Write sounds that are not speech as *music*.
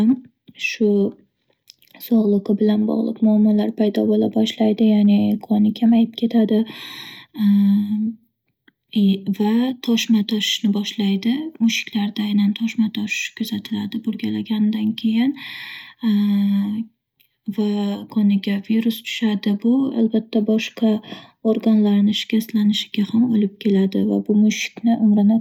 ham shu sog'liqi bilan bog'liq muammolar paydo bo'la boshlaydi, ya'ni qoni kamayib ketadi *hesitation* i va toshma toshishni boshlaydi. Mushuklarda aynan toshma toshishi kuzatiladi burgalaganidan keyin *hesitation* va qoniga virus tushadi. Bu albatta boshqa organlarini shikastlanishiga ham olib keladi va bu mushukni umrini